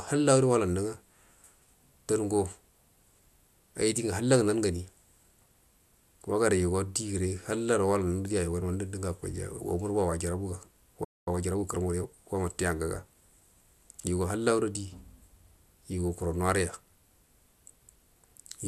hallado walannu ya dango aidingə halla ngu nangani wakadə yugo dire hallaro walannu nga di ayan ganə ngundu-ngunduma akulya kura wawa jirabuga wawa jirabu kərəmu yay wamattuya nguga yugo hallado di yugo kurau nuwaruya